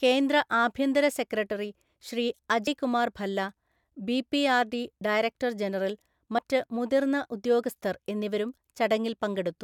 കേന്ദ്ര ആഭ്യന്തരസെക്രട്ടറി ശ്രീഅജയ്കുമാര്‍ ഭല്ല, ബി.പി.ആര്‍.ഡി. ഡയരക്ടര്‍ജനറല്‍, മറ്റു മുതിര്‍ന്ന ഉദ്യോഗസ്ഥര്‍ എന്നിവരുംചടങ്ങില്‍ പങ്കെടുത്തു.